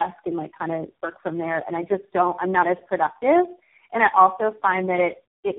desk and like kind of work from there and I just don't I'm not as productive and I also find that it it